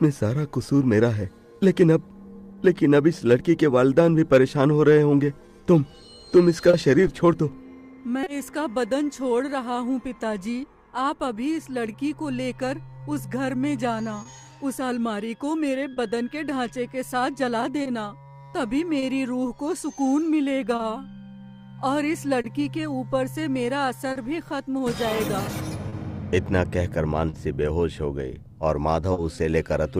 सारा कसूर मेरा है लेकिन अब लेकिन अब इस लड़की के वालदान भी परेशान हो रहे होंगे तुम तुम इसका शरीर छोड़ दो मैं इसका बदन छोड़ रहा हूँ पिताजी आप अभी इस लड़की को लेकर उस घर में जाना उस अलमारी को मेरे बदन के ढांचे के साथ जला देना तभी मेरी रूह को सुकून मिलेगा और इस लड़की के ऊपर से मेरा असर भी खत्म हो जाएगा इतना कहकर मानसी बेहोश हो गई और माधव उसे लेकर अतुल